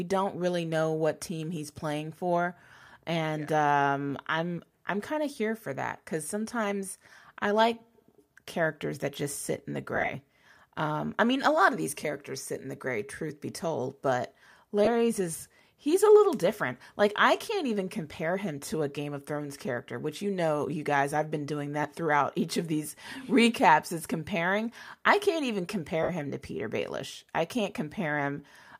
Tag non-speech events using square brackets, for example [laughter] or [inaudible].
don't really know what team he's playing for, and yeah. um, I'm I'm kind of here for that because sometimes I like characters that just sit in the gray. Um, I mean, a lot of these characters sit in the gray, truth be told, but Larys is he's a little different. Like I can't even compare him to a Game of Thrones character, which you know, you guys, I've been doing that throughout each of these [laughs] recaps is comparing. I can't even compare him to Petyr Baelish. I can't compare him